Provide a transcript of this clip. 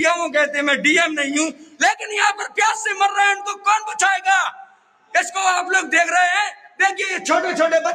CMO कहते हैं मैं डीएम नहीं हूँ लेकिन यहाँ पर प्यास से मर रहे हैं इनको कौन आप लोग देख रहे हैं देखिए ये छोटे छोटे